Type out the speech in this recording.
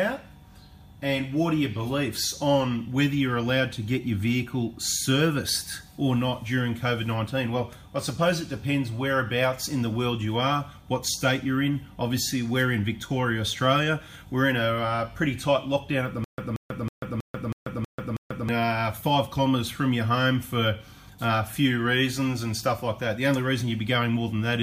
about and what are your beliefs on whether you're allowed to get your vehicle serviced or not during COVID 19? Well, I suppose it depends whereabouts in the world you are, what state you're in. Obviously, we're in Victoria, Australia. We're in a uh, pretty tight lockdown at the uh, five kilometres from your home for a uh, few reasons and stuff like that. The only reason you'd be going more than that